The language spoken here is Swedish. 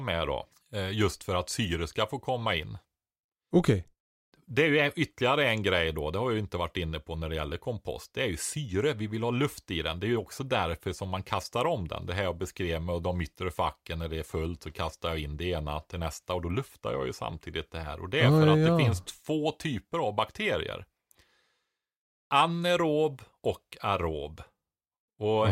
är då. Eh, just för att syre ska få komma in. Okej. Okay det är ju ytterligare en grej då, det har jag ju inte varit inne på när det gäller kompost. Det är ju syre, vi vill ha luft i den. Det är ju också därför som man kastar om den. Det här jag beskrev med de yttre facken, när det är fullt så kastar jag in det ena till nästa och då luftar jag ju samtidigt det här. Och det är för ja, att det finns två typer av bakterier. Anerob och arob. Och